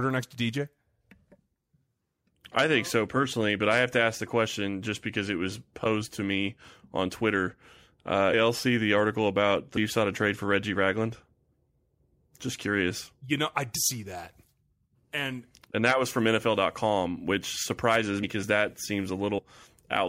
next to DJ? I think so personally, but I have to ask the question just because it was posed to me on Twitter. Uh, else see the article about the Chiefs out of trade for Reggie Ragland? Just curious. You know, I did see that, and and that was from NFL.com, which surprises because that seems a little